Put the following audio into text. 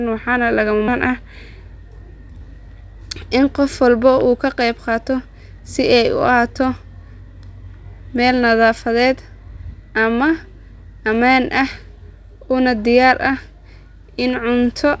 waxaana lagama maarmaan ah in qof walba uu ka qayb qaato si ay u ahaato meel nadaafadeed, ammaan ah, una diyaar ah in cunto